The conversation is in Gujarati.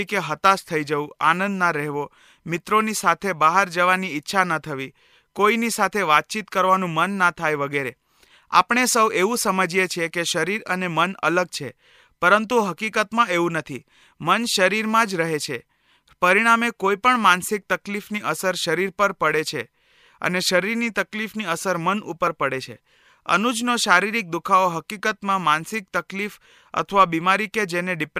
કે હતાશ થઈ જવું આનંદ ના રહેવો મિત્રોની સાથે બહાર જવાની ઈચ્છા ન થવી કોઈની સાથે વાતચીત કરવાનું મન ના થાય વગેરે આપણે સૌ એવું સમજીએ છીએ કે શરીર અને મન અલગ છે પરંતુ હકીકતમાં એવું નથી મન શરીરમાં જ રહે છે પરિણામે કોઈ પણ માનસિક તકલીફની અસર શરીર પર પડે છે અને શરીરની તકલીફની અસર મન ઉપર પડે છે અનુજનો શારીરિક દુખાવો હકીકતમાં માનસિક તકલીફ અથવા બીમારી કે જેને